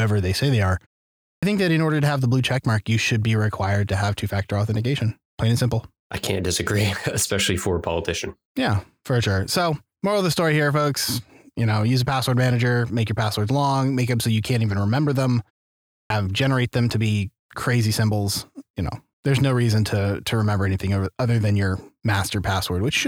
whoever they say they are. think that in order to have the blue check mark, you should be required to have two factor authentication, plain and simple. I can't disagree, especially for a politician. Yeah, for sure. So, moral of the story here, folks, you know, use a password manager, make your passwords long, make them so you can't even remember them yeah, generate them to be crazy symbols. You know, there's no reason to to remember anything other than your master password, which should